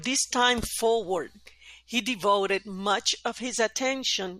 this time forward he devoted much of his attention